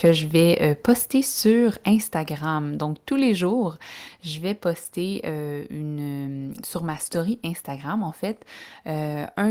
que je vais euh, poster sur Instagram. Donc tous les jours, je vais poster euh, une euh, sur ma story Instagram en fait un